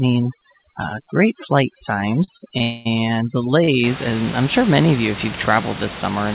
mean uh, great flight times and delays. And I'm sure many of you, if you've traveled this summer and